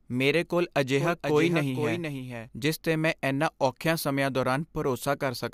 ਮੇਰੇ ਕੋਲ ਅਜਿਹਾ ਕੋਈ ਨਹੀਂ ਹੈ ਜਿਸ 'ਤੇ ਮੈਂ ਇਨ੍ਹਾਂ ਔਖੇ ਸਮਿਆਂ ਦੌਰਾਨ ਭਰੋਸਾ ਕਰ